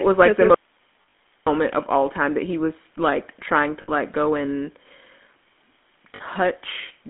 was like sociopath? the most moment of all time that he was like trying to like go and touch